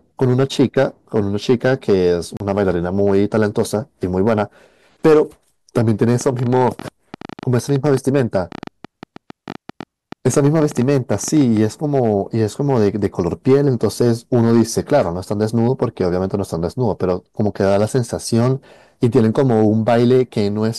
con una chica, con una chica que es una bailarina muy talentosa y muy buena, pero también tiene eso mismo, como esa misma vestimenta esa misma vestimenta, sí, y es como, y es como de, de color piel, entonces uno dice, claro, no están desnudo porque obviamente no están desnudo, pero como que da la sensación y tienen como un baile que no es